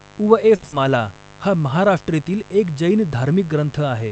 उवएसमाला हा महाराष्ट्रीतील एक जैन धार्मिक ग्रंथ आहे.